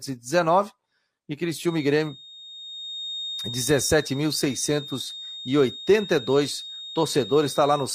e Cristiúma e Grêmio, 17.682 torcedores. Está lá no